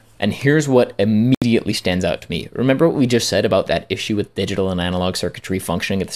And here's what immediately stands out to me. Remember what we just said about that issue with digital and analog circuitry functioning at the